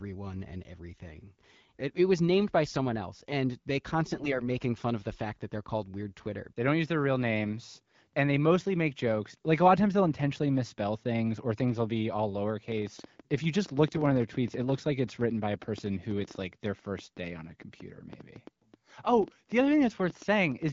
everyone and everything. It, it, was named by someone else, and they constantly are making fun of the fact that they're called Weird Twitter. They don't use their real names, and they mostly make jokes. Like a lot of times, they'll intentionally misspell things, or things will be all lowercase. If you just looked at one of their tweets, it looks like it's written by a person who it's like their first day on a computer, maybe. Oh, the other thing that's worth saying is